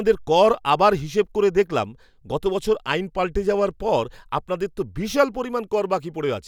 কর আবার হিসেব করে দেখলাম, গত বছর আইন পাল্টে যাওয়ার পর আপনাদের তো বিশাল পরিমাণ কর বাকি পড়ে আছে!